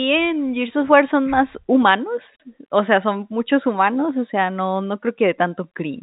en Gears of War son más humanos, o sea, son muchos humanos, o sea, no, no creo que de tanto cringe.